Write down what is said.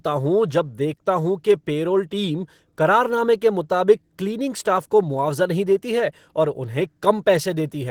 हूँ जब देखता हूँ कि पैरोल टीम, करारनामे के मुताबिक, क्लीनिंग स्टाफ़ को मुआवजा नहीं देती है और उन्हें कम पैसे देती है।